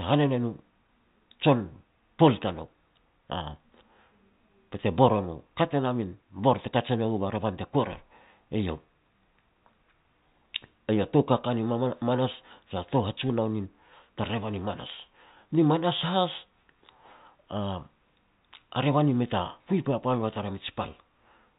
te hanin e nu jon pual tanou, aah, be te bor o no, kat e na min bor te kaj e nou ba revan te kuer er, eiau. Eiau a tou kaka ni mana-manas, tara tou hajunoun nin tara revan i manas. Ni manas has, a revan i mei ta kui papal ua tara mij pal,